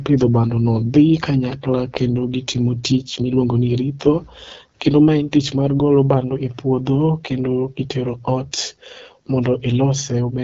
pidho bando no dhi kanyakla kendo gitimo tich miluong'o ni ritho kendo ma en tich mar golo bando e puotho kendo kitero ot mondo ilose obed